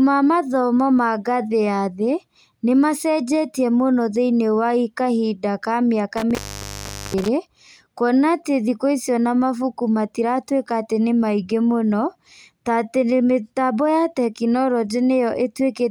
ma mathomo ma ngathĩ ya thĩ, nĩmacenjetie mũno thĩinĩ wa kahinda ka mĩaka kuona atĩ thĩkũ ici ona mabuku matiratuĩka atĩ nĩmaingĩ mũno, ta atĩ mĩtambo ya tekinorojĩ nĩyo ĩtuĩkĩte